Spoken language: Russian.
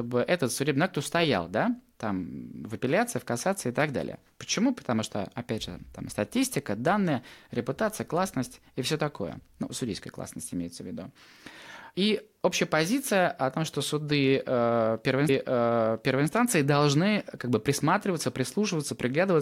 чтобы этот судебный акт устоял, да, там, в апелляции, в касации и так далее. Почему? Потому что, опять же, там статистика, данные, репутация, классность и все такое. Ну, судейская классность имеется в виду. И общая позиция о том, что суды э, первой инстанции должны как бы присматриваться, прислушиваться, приглядываться